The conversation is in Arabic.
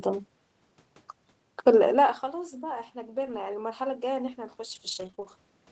نتم كل... لا خلاص بقى احنا كبرنا يعني المرحله الجايه ان احنا نخش في الشيخوخه